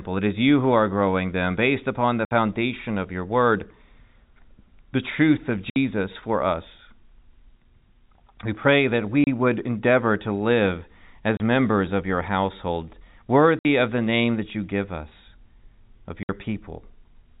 It is you who are growing them based upon the foundation of your word, the truth of Jesus for us. We pray that we would endeavor to live as members of your household, worthy of the name that you give us, of your people,